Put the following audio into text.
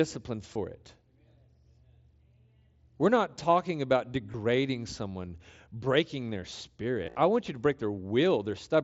disciplined for it. We're not talking about degrading someone, breaking their spirit. I want you to break their will, their stubborn